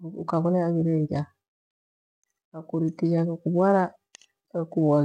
ukakolea aghire nja, akuruti sha akakuvwara